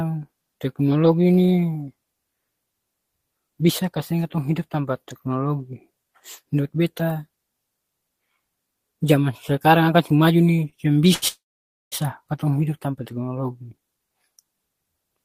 teknologi ni bisa ka seng katong hidup tanpa teknologi. Menurut beta jaman sakarang akang su maju ni seng bisa katong hidup tanpa teknologi.